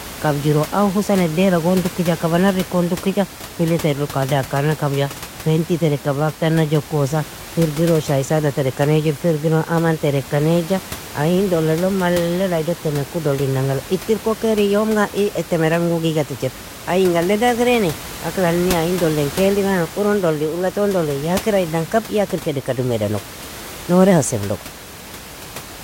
Fenti tereka abak tana jokosa, firgiro shay sada tereka nejir, firgiro aman tereka neja, ayin dolelo malle aydo teme ku dolinan galgi, ittirka okaeri yomga ie_temer angu igatichir, ay inga alledagraeni, akalaani ayin dolenkai li nane, uron doli ulaton doli ya kir aydan kab, ya kir kedeka dumeda nog, nouri haseblogo.